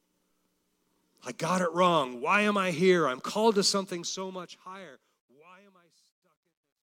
I got it wrong. Why am I here? I'm called to something so much higher. Why am I stuck in this